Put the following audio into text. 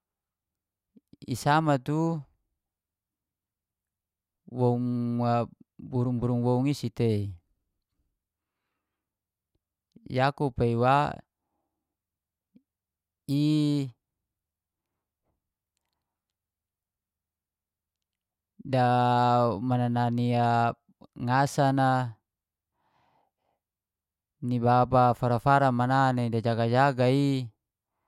i sama tu woun burung-burung woun is tei. Yakup iwa i da mana na ia ngasan a, ni baba fara-fara mana nai dajaga-jaga i